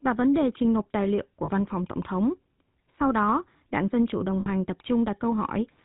và vấn đề trình nộp tài liệu của văn phòng tổng thống. Sau đó, Đảng Dân Chủ đồng hành tập trung đặt câu hỏi